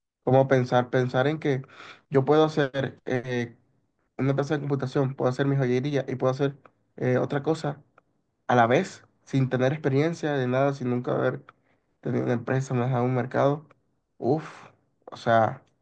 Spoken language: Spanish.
Como pensar, pensar en que yo puedo hacer eh, una empresa de computación, puedo hacer mi joyería y puedo hacer eh, otra cosa a la vez, sin tener experiencia de nada, sin nunca haber tenido una empresa, más a un mercado. Uf, o sea,